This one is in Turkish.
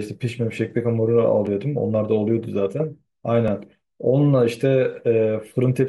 işte pişmemiş ekmek hamuru alıyordum. Onlar da oluyordu zaten. Aynen. Onunla işte e, fırın